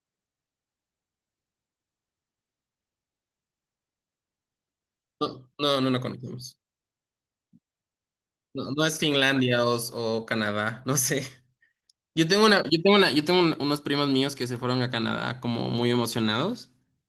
No, no, no, no conocemos. No, no es Finlandia o, o Canadá, no sé. Yo tengo una, yo tengo una, yo tengo un- unos primos míos que se fueron a Canadá como muy emocionados.